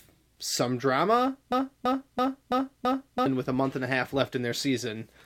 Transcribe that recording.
some drama one with a month and a half left in their season?